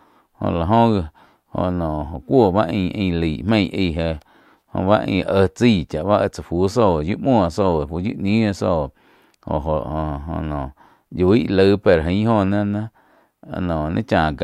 jo la oh ji oh cuo báh ain laig mei aíh jéh báh ain éh tsaí cha tsá fu zóh yiúh muo zóh fu yíu ñiu zóh, jo-jo noh yoi laih pe ain joh na-na áh no nai cháh ká